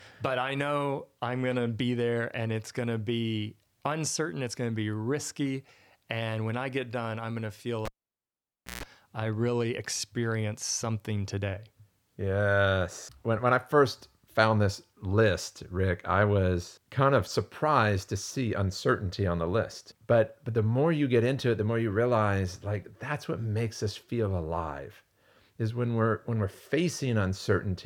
but I know I'm going to be there and it's going to be uncertain. It's going to be risky. And when I get done, I'm going to feel I really experienced something today. Yes. When, when I first found this list, Rick, I was kind of surprised to see uncertainty on the list. But, but the more you get into it, the more you realize like that's what makes us feel alive is when we're when we're facing uncertainty